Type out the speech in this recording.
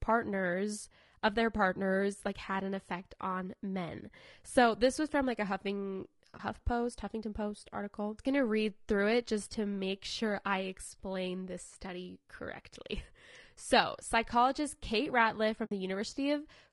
partners of their partners like had an effect on men. So this was from like a Huffing HuffPost, Huffington Post article. I'm going to read through it just to make sure I explain this study correctly. So, psychologist Kate Ratliff from the University of